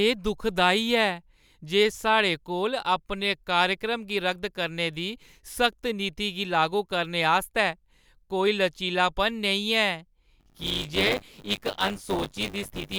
एह् दुखदाई ऐ जे साढ़े कोल अपने कार्यक्रम गी रद्द करने दी सख्त नीति गी लागू करने आस्तै कोई लचीलापन नेईं ऐ, की जे इक अनसोची दी स्थिति